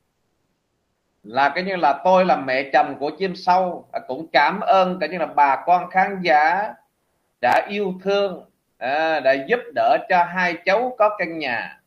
là cái như là tôi là mẹ chồng của chim sâu à, cũng cảm ơn cả như là bà con khán giả đã yêu thương à, đã giúp đỡ cho hai cháu có căn nhà